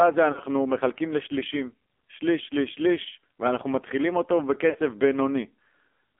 הזה אנחנו מחלקים לשלישים. שליש, שליש, שליש, ואנחנו מתחילים אותו בקצב בינוני.